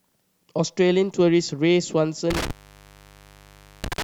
Australian tourist Ray Swanson